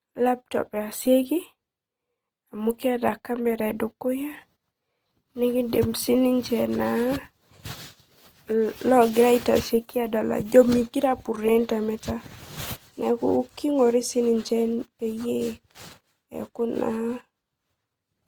lapton easieki amu keeta camera edukuya amu pikidol lagira aitashieki ajo migira apuroo entemata kinguri sii peyie neaku